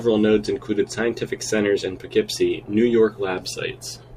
several nodes included Scientific Centers and Poughkeepsie, New York lab sites.